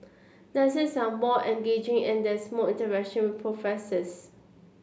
lessons are more engaging and there's more interaction with professors